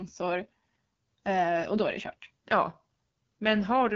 eh, och då är det kört. Ja, men har du en